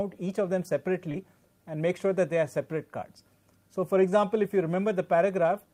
each of them separately and make sure that they are separate cards. So, for example, if you remember the paragraph